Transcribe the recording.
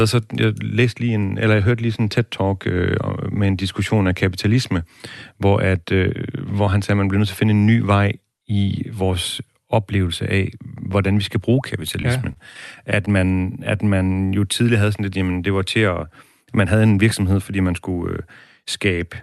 så jeg læste lige en, eller jeg hørte lige sådan en TED-talk øh, med en diskussion af kapitalisme, hvor, at, øh, hvor han sagde, at man bliver nødt til at finde en ny vej i vores oplevelse af, hvordan vi skal bruge kapitalismen. Ja. At, man, at man jo tidligere havde sådan lidt, jamen det var til at... Man havde en virksomhed, fordi man skulle... Øh, skabe...